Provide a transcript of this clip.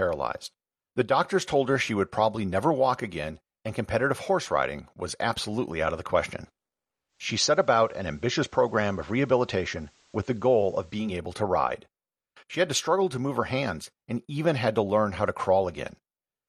paralyzed. The doctors told her she would probably never walk again, and competitive horse riding was absolutely out of the question. She set about an ambitious program of rehabilitation with the goal of being able to ride. She had to struggle to move her hands and even had to learn how to crawl again.